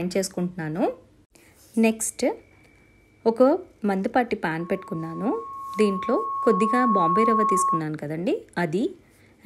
చేసుకుంటున్నాను నెక్స్ట్ ఒక మందుపాటి ప్యాన్ పెట్టుకున్నాను దీంట్లో కొద్దిగా బాంబే రవ్వ తీసుకున్నాను కదండి అది